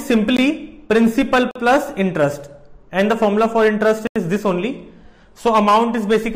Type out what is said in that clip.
simply principal plus interest and the formula for interest is this only. So amount is basically